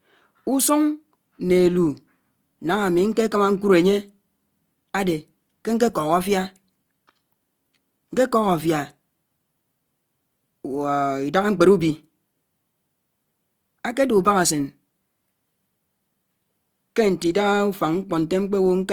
Usung ñe elu nanga ami nke kama ñkud ánye ade ke nkekọk afia. Nkekọk afia, idáhá ñkpele ubi akede ubokusén ke nti-idaha usfang ñkpo nte ñkpewo